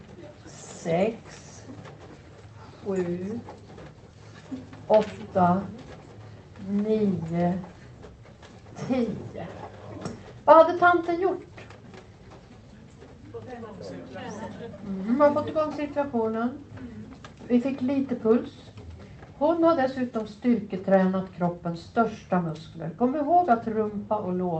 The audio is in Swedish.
sex, sju, åtta, nio, tio. Vad hade tanten gjort? Mm, man har fått igång situationen. Vi fick lite puls. Hon har dessutom styrketränat kroppens största muskler. Kom ihåg att rumpa och lår,